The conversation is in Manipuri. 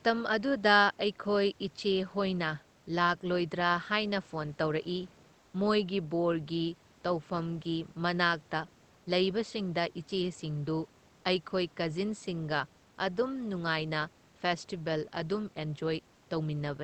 ꯑꯗꯨꯗ ꯑꯩꯈꯣꯏ ꯏꯆꯦꯍꯣꯏꯅ ꯂꯥꯛꯂꯣꯏꯗ꯭ꯔꯥ ꯍꯥꯢꯅ ꯐꯣꯟ ꯇꯧꯔꯛꯢ, ꯃꯣꯏꯒꯤ ꯕꯣꯔꯒꯤ ꯇꯧꯐꯝꯒꯤ ꯃꯅꯥꯛꯇ ꯂꯩꯕꯁꯤꯡꯗ ꯏꯆꯦꯁꯤꯡꯗꯨ ꯑꯩꯈꯣꯏ ꯀꯖꯤꯟꯁꯤꯡꯒ ꯑꯗꯨꯝ ꯅꯨꯡꯉꯥꯏꯅ ꯐꯦꯁꯇꯤꯚꯦꯜ ꯑꯗꯨꯝ ꯑꯦꯟꯖꯣꯢ ꯇꯧꯃꯤꯟꯅꯕꯅꯤ꯫